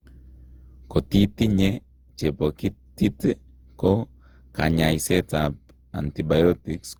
Kotitinnye chepokitit ko kanyaiseet ab antibiotics